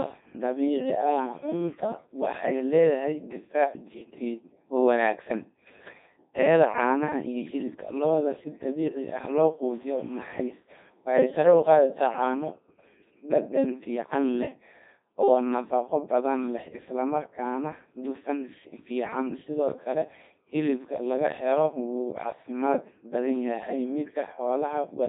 waxaly leedahay tayada xolaha handi sidebici lo qoothiyoh waxay sare u qatheysah cano dadan fican leeh oo nafaqo bathan leeh islamarkana duufan fican setho Kali helibka laga heloh wuu cafimad bathanyahay midka xolaha